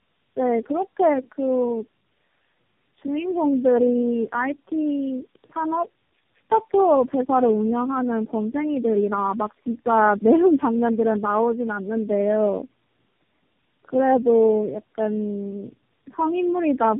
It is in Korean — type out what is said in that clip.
네, 그렇게 그 주인공들이 IT 산업 스- 스타트업 회사를 운영하는 범생이들이라 막 진짜 매운 장면들은 나오진 않는데요. 그래도 약간 성인물이다